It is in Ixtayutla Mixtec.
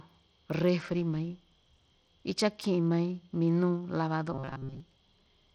refri mai ichaki'in mai minuu lavadora mai